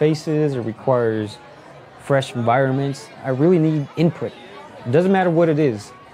faces, it requires fresh environments. I really need input. It doesn't matter what it is,